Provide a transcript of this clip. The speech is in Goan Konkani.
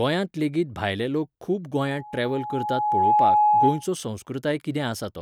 गोंयांत लेगीत भायले लोक खूब गोंयांत ट्रॅवल करतात पळोवपाक, गोंयचो संस्कृताय कितें आसा तो